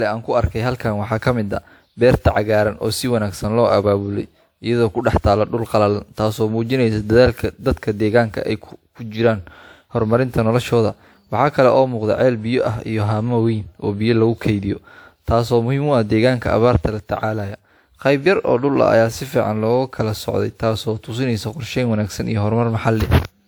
leh ee aan ku arkay halkan waxaa ka mid ah beerta cagaaran oo si wanaagsan loo abaabulay iyadoo ku dhex taalla dhul qallalan, taasoo muujinaysa dadaalka dadka deegaanka ay ugu jiraan horumarinta noloshooda. Waxa kale oo muuqda ceel biyo ah iyo haamo waaweyn oo biyo lagu kaydiyo, taasoo muhim u ah deegaanka abaarta la tacaalaya. Qaybo yar oo dhul ah ayaa si fiican loo kala soocay, taasoo tusinaysa qorsheyn wanaagsan iyo horumar maxalli ah.